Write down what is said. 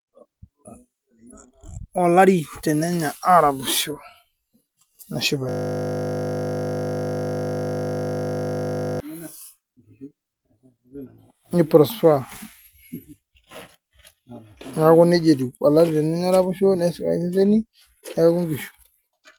Olari tenenya araposho , niprosper , neaku nkishu .